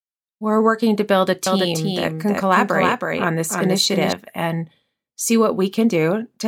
We're working to build a team that can collaborate on this initiative and see what we can do to